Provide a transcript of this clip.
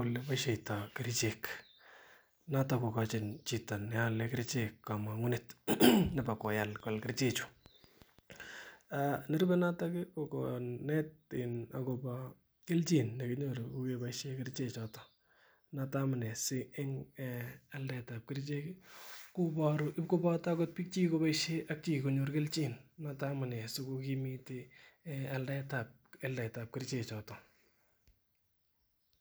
oleboishaitoi kerichek noto kokochi chito neale kerichek kamang'unet nebo koal kerichek chu , nerube noton ih ko konet akobo kelchin en chito netinye kerichek choto noto amuune si altab kerichek kobaru bik chekikobaishen ak bik chekikonyor kelchin koboto chekikonyorunen kelchin.